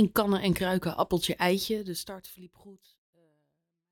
in kannen en kruiken, appeltje, eitje. De start verliep goed. mijn